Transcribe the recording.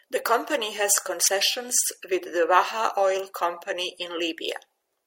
The company has concessions with the Waha Oil Company in Libya.